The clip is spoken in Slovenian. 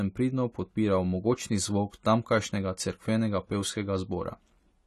sem pridno podpiral mogočni zvok tamkajšnjega cerkvenega pevskega zbora.